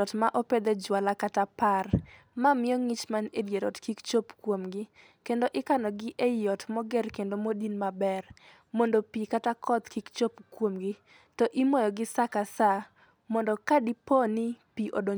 ot ma opedhe jwala kata par ma miyo ng'ich mae dier ot kik chop kuomgi kendo ikanogi ei ot moger kendo modin maber, mondo pii kata koth kik chop kuomgi, to imoyogi saa ka saa mondo kadipoo ni pii odonjo